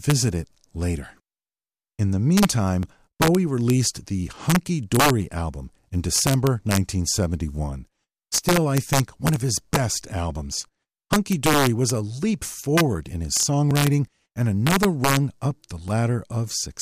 revisit it later. In the meantime, Bowie released the Hunky Dory album in December 1971. Still, I think, one of his best albums. Hunky Dory was a leap forward in his songwriting and another rung up the ladder of